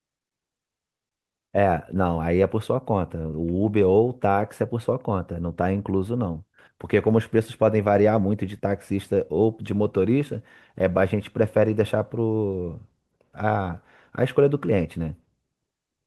É, não, aí é por sua conta. O Uber ou o táxi é por sua conta, não está incluso não. Porque como os preços podem variar muito de taxista ou de motorista, é, a gente prefere deixar pro a, a escolha do cliente, né?